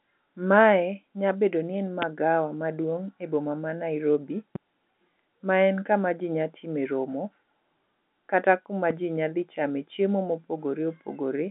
Mae nya bedo ni en magawa maduong' e boma ma Nairobi, ma en kama jii nya time romo kata kuma jii nya dhi chame chiemo mopogore opogore